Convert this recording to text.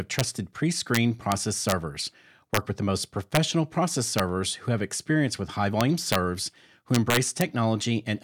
of trusted pre screened process servers. Work with the most professional process servers who have experience with high volume serves, who embrace technology and